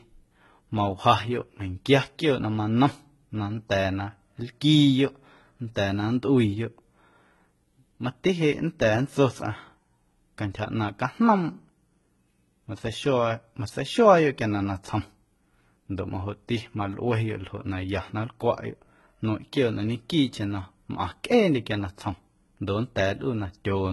mawjayoꞌ meiⁿnquia quiooꞌ na manom na nnda̱a̱ na nlquiiyoꞌ, nnda̱a̱ na nntꞌuiiyoꞌ. Mati jeꞌ nnda̱a̱ nntso tsꞌaⁿ cantyja ꞌnaaⁿꞌ cajnoomꞌ matsixua matseixuaayoꞌ quia na natsjom ndoꞌ majoꞌti malꞌueyoꞌ ljoꞌ na ya na nlcwaꞌyoꞌ nmeiⁿꞌ quiooꞌ na ñequiiꞌcheⁿ mꞌaⁿcꞌeendye quia natsjom ndoꞌ nnda̱a̱ lꞌuu na